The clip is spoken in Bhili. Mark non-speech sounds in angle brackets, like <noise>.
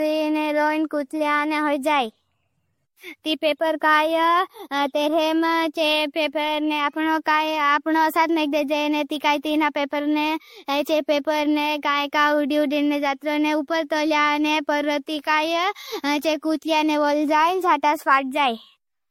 परीन ने रहे ने कुछ लिया ने हो जाई। ती पेपर काई तेरे में चे पेपर ने आपनों काई आपनों साथ <hesitation> मेगदे जेने ती काई तीना पेपर ने चे पेपर ने काई काई उड़ी उड़ी ने जात रहे। ने उपर तोल्या ने पर ती काई चे कुछलिया ने वोल जाई जात आस फाट जाई।